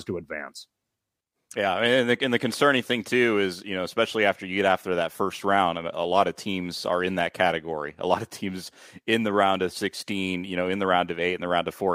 to advance. Yeah, and the, and the concerning thing too is, you know, especially after you get after that first round, um, a lot of teams are in that category. A lot of teams in the round of 16, you know, in the round of 8 and the round of 4,